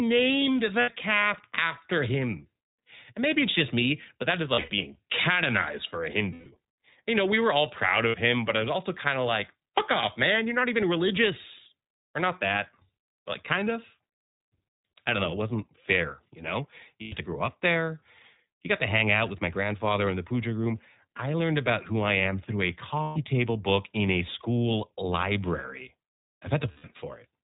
named the calf after him. And maybe it's just me, but that is like being canonized for a Hindu. You know, we were all proud of him, but I was also kind of like, fuck off, man. You're not even religious. Or not that. But like, kind of. I don't know. It wasn't fair, you know? You to grow up there. You got to hang out with my grandfather in the puja room. I learned about who I am through a coffee table book in a school library. I've had to fight for it.